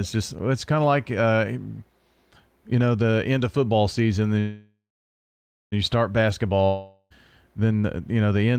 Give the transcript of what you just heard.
it's just it's kind of like uh, you know the end of football season, then you start basketball, then you know the end